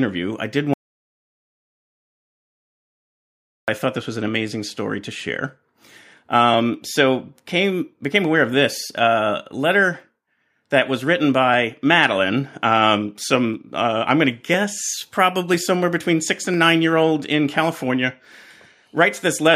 interview, I did want I thought this was an amazing story to share. Um, so came became aware of this uh, letter that was written by Madeline. Um, some uh, I'm going to guess probably somewhere between six and nine year old in California writes this letter